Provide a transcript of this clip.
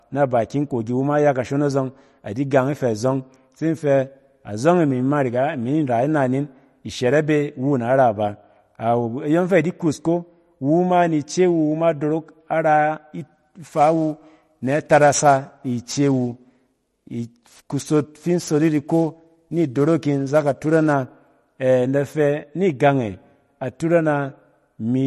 na bɛkin kogi, iwu ma ya kashon a zↄng, adi gang ifɛ zↄng se in fɛ azↄng e me imi ma riga-mi ra inanin ishɛrep e iwu s era ba. Aw-ayↄng fɛ a di kus ko iwu ma nice wu adorok, ara it-ifaa wu nɛ tarasa ice wu. Its kusot fin sot yit iko ni dorokin zak atut ana ɛ-in da fɛ ni gang e atut ana, imi